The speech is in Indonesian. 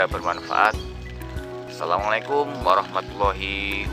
bermanfaat. Assalamualaikum warahmatullahi